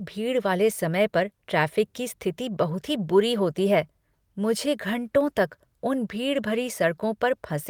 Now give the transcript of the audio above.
भीड़ वाले समय पर ट्रैफिक की स्थिति बहुत ही बुरी होती है। मुझे घंटों तक उन भीड़ भरी सड़कों पर फँसे